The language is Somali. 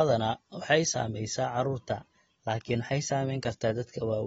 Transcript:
badanaa waxay saamaysaa carruurta, laakiin waxay saameyn kartaa dadka